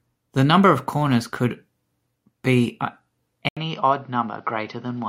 The number of corners could be any odd number greater than